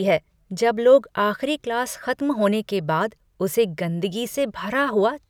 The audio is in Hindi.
है जब लोग आख़िरी क्लास खत्म होने के बाद उसे गंदगी से भरा हुआ